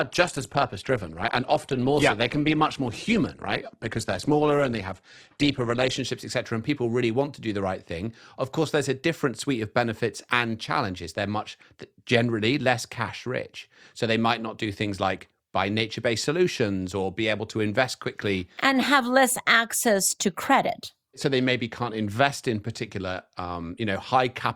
just as purpose driven, right? And often more yeah. so. They can be much more human, right? Because they're smaller and they have deeper relationships, etc. And people really want to do the right thing. Of course, there's a different suite of benefits and challenges. They're much generally less cash rich. So they might not do things like buy nature based solutions or be able to invest quickly. And have less access to credit so they maybe can't invest in particular, um, you know, high